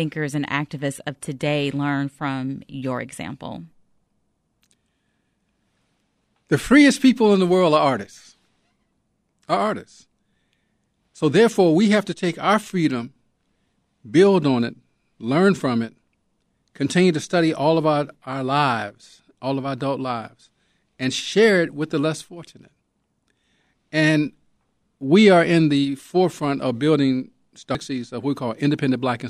thinkers and activists of today learn from your example? The freest people in the world are artists. Are artists. So therefore, we have to take our freedom, build on it, learn from it, continue to study all of our, our lives, all of our adult lives, and share it with the less fortunate. And we are in the forefront of building, starting 60s, of what we call independent black